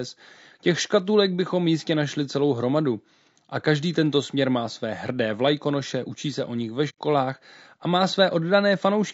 Těch škatulek bychom jistě našli celou hromadu – a každý tento směr má své hrdé vlajkonoše, učí se o nich ve školách a má své oddané fanoušky.